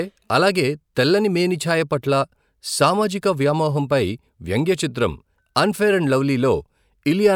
అలగే తెల్లని మేనిఛాయ పట్ల సామాజిక వ్యామోహంపై వ్యంగ్య చిత్రం 'అన్ఫెయిర్ అండ్ లవ్లీ' లో ఇలియానా